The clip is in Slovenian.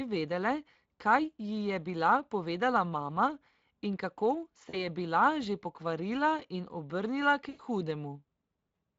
vedele, kaj ji je bila povedala mama in kako se je bila že pokvarila in obrnila hudemu.